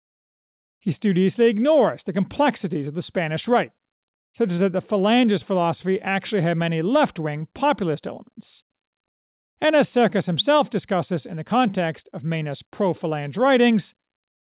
He studiously ignores the complexities of the Spanish right, such as that the Falangist philosophy actually had many left wing populist elements. And as Cercas himself discusses in the context of Mena's pro Falange writings,